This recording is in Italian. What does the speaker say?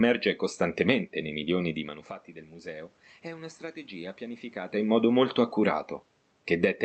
immerge costantemente nei milioni di manufatti del museo è una strategia pianificata in modo molto accurato, che detta